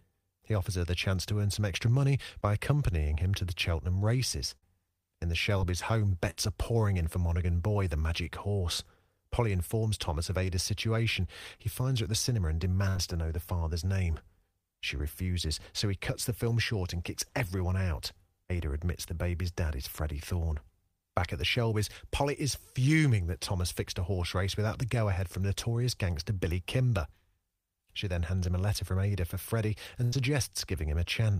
He offers her the chance to earn some extra money by accompanying him to the Cheltenham races. In the Shelby's home, bets are pouring in for Monaghan Boy, the magic horse. Polly informs Thomas of Ada's situation. He finds her at the cinema and demands to know the father's name. She refuses, so he cuts the film short and kicks everyone out. Ada admits the baby's dad is Freddie Thorne. Back at the Shelbys, Polly is fuming that Thomas fixed a horse race without the go ahead from notorious gangster Billy Kimber. She then hands him a letter from Ada for Freddie and suggests giving him a chance.